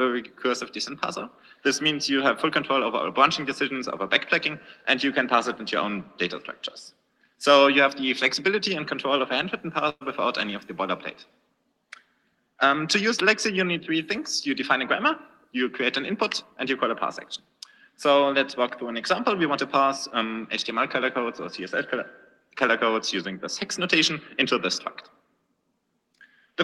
recursive descent parser. This means you have full control over all branching decisions, over backtracking, and you can pass it into your own data structures. So you have the flexibility and control of a handwritten parser without any of the boilerplate. Um, to use lexy, you need three things. You define a grammar, you create an input, and you call a parse action. So let's walk through an example. We want to parse um, HTML color codes or CSS color, color codes using this hex notation into this struct. The